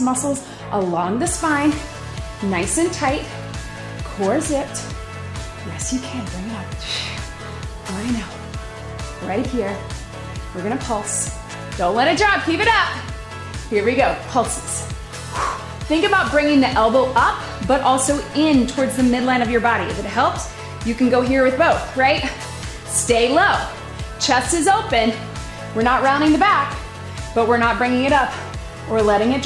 muscles along the spine, nice and tight, core zipped. Yes, you can, bring it up. I know, right here. We're gonna pulse. Don't let it drop, keep it up. Here we go, pulses. Think about bringing the elbow up, but also in towards the midline of your body. If it helps, you can go here with both, right? Stay low, chest is open. We're not rounding the back, but we're not bringing it up or letting it